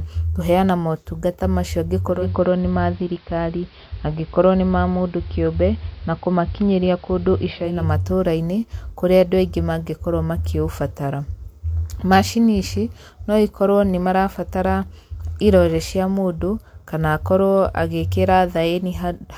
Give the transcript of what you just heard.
kũheana motungata macio angĩkorwo nĩ ma thirikari, angĩkorwo nĩ ma mũndũ kĩũmbe, na kũmakinyĩria kũndũ icagi-inĩ na matũũra-inĩ, kũrĩa andũ aingĩ mangĩkorwo makĩũbatara. Macini ici, no ikorwo nĩ marabatara irore cia mũndũ, kana akorwo agĩĩkĩra thaĩni